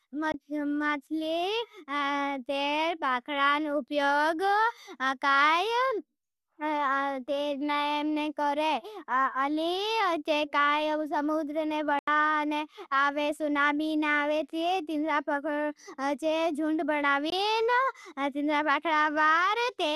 मत्ली तेर पाखडान उप्योग कायम तेर नयमने करें। अलि जे कायम समूद्रने बड़ाने आवे सुनाबीन आवे। ते तिंद्रा पाखडा जुंड बढ़ावेन तिंद्रा पाखडा वार